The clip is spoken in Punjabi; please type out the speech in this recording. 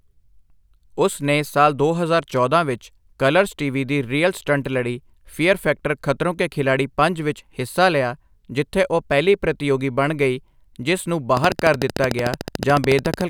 ਉਸ ਨੇ ਸਾਲ ਦੋ ਹਜ਼ਾਰ ਚੌਦਾਂ ਵਿੱਚ, ਕਲਰਜ਼ ਟੀ.ਵੀ. ਦੀ ਰੀਅਲ ਸਟੰਟ ਲੜੀ ਫੀਅਰ ਫੈਕਟਰ ਖਤਰੋਂ ਕੇ ਖਿਲਾੜੀ ਪੰਜ ਵਿੱਚ ਹਿੱਸਾ ਲਿਆ ਜਿੱਥੇ ਉਹ ਪਹਿਲੀ ਪ੍ਰਤੀਯੋਗੀ ਬਣ ਗਈ ਜਿਸ ਨੂੰ ਬਾਹਰ ਕਰ ਦਿੱਤਾ ਗਿਆ ਜਾਂ ਬੇਦਖਲ